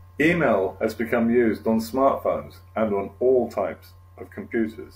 Email has become used on smartphones and on all types of computers.